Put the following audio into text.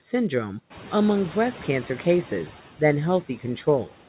syndrome among breast cancer cases than healthy controls.